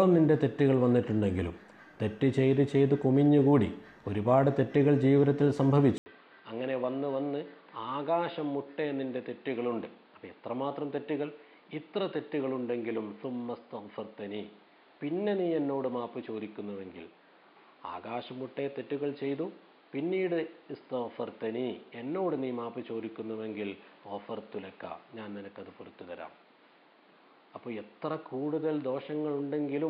നിൻ്റെ തെറ്റുകൾ വന്നിട്ടുണ്ടെങ്കിലും തെറ്റ് ചെയ്ത് ചെയ്ത് കുമിഞ്ഞുകൂടി ഒരുപാട് തെറ്റുകൾ ജീവിതത്തിൽ സംഭവിച്ചു അങ്ങനെ വന്ന് വന്ന് ആകാശം മുട്ടേ നിൻ്റെ തെറ്റുകളുണ്ട് അപ്പോൾ എത്രമാത്രം തെറ്റുകൾ ഇത്ര തെറ്റുകളുണ്ടെങ്കിലും സുമ്മസ്തഫർത്തനി പിന്നെ നീ എന്നോട് മാപ്പ് ചോദിക്കുന്നുവെങ്കിൽ ആകാശം മുട്ടേ തെറ്റുകൾ ചെയ്തു പിന്നീട് ഇസ്തോഫർത്തനി എന്നോട് നീ മാപ്പ് ചോദിക്കുന്നുവെങ്കിൽ ഓഫർ തുലക്ക ഞാൻ നിനക്കത് പുറത്തു തരാം അപ്പോൾ എത്ര കൂടുതൽ ദോഷങ്ങളുണ്ടെങ്കിലും